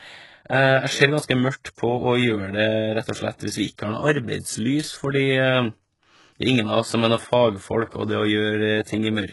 Jeg ser ganske mørkt på å gjøre det, rett og slett, hvis vi ikke har noe arbeidslys, fordi det er ingen av oss som er noe fagfolk, og det å gjøre ting i mørke,